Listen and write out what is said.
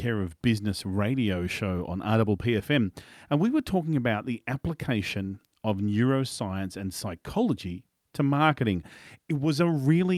Care of Business radio show on RPPFM, and we were talking about the application of neuroscience and psychology to marketing. It was a really